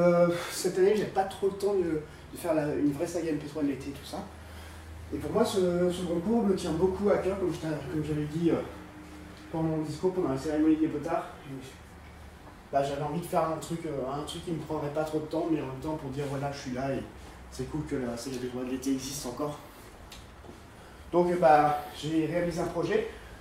euh, cette année j'ai pas trop le temps de, faire une vraie saga MP3 de l'été tout ça. Et pour moi, ce, concours me tient beaucoup à cœur, comme, j'avais dit pendant mon discours, pendant la cérémonie des potards. Bah, j'avais envie de faire un truc, un truc qui me prendrait pas trop de temps, mais en même temps pour dire voilà, je suis là et c'est cool que la scène de l'été existe encore. Donc euh, bah, j'ai réalisé un projet